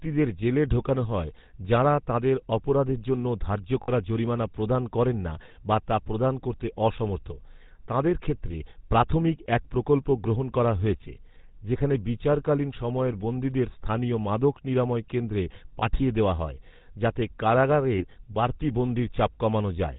ব্যক্তিদের জেলে ঢোকানো হয়, যাঁরা তাঁদের অপরাধের জন্য ধার্য করা জরিমানা প্রদান করেন না বা তা প্রদান করতে অসমর্থ। তাঁদের ক্ষেত্রে প্রাথমিক এক প্রকল্প গ্রহণ করা হয়েছে, যেখানে বিচারকালীন সময়ের বন্দীদের স্থানীয় মাদক নিরাময় কেন্দ্রে পাঠিয়ে দেওয়া হয়, যাতে কারগারের বাড়তি বন্দীর চাপ কমানো যায়